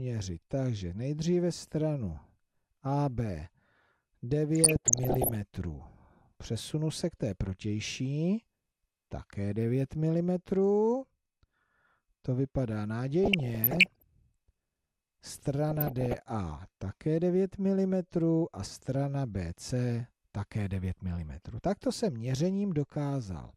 měřit. Takže nejdříve stranu AB 9 mm. Přesunu se k té protější, také 9 mm. To vypadá nádějně. Strana DA také 9 mm a strana BC také 9 mm. Tak to jsem měřením dokázal.